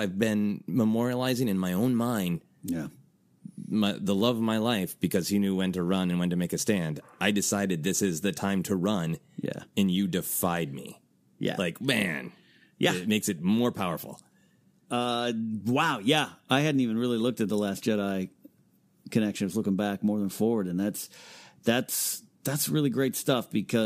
I've been memorializing in my own mind. Yeah my, the love of my life because he knew when to run and when to make a stand. I decided this is the time to run. Yeah. And you defied me. Yeah. Like, man. Yeah. It makes it more powerful. Uh, wow. Yeah. I hadn't even really looked at The Last Jedi connection. I was looking back more than forward. And that's, that's, that's really great stuff